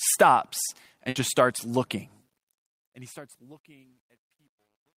stops and just starts looking. And he starts looking at people, looking